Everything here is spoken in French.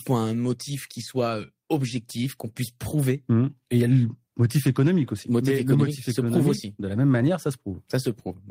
faut un motif qui soit euh, objectif, qu'on puisse prouver. Mmh. Et il y a Motif économique aussi. Motif économique, motif économique se prouve aussi. De la même manière, ça se prouve. Ça se prouve,